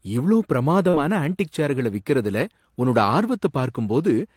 இவ்ளோ பிரமாதமான ஆண்டிக் சேர்கள விக்கிறதுல உன்னோட ஆர்வத்த பார்க்கும் போது